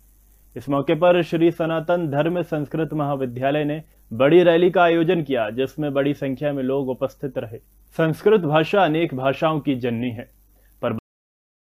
इस मौके पर श्री सनातन धर्म संस्कृत महाविद्यालय ने बड़ी रैली का आयोजन किया जिसमें बड़ी संख्या में लोग उपस्थित रहे संस्कृत भाषा अनेक भाषाओं की जननी है पर